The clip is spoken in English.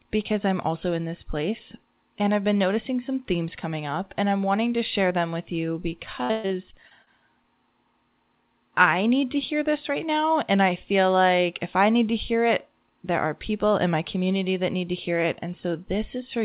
because I'm also in this place and I've been noticing some themes coming up and I'm wanting to share them with you because I need to hear this right now. And I feel like if I need to hear it, there are people in my community that need to hear it. And so this is for